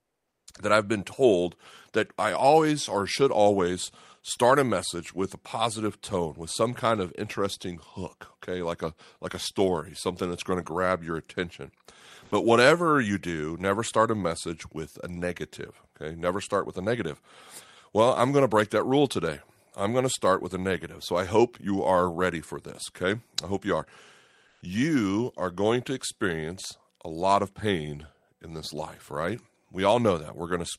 that I've been told that I always or should always start a message with a positive tone, with some kind of interesting hook, okay, like a like a story, something that's going to grab your attention. But whatever you do, never start a message with a negative, okay? Never start with a negative. Well, I'm going to break that rule today. I'm going to start with a negative. So I hope you are ready for this, okay? I hope you are. You are going to experience a lot of pain in this life, right? We all know that we're going to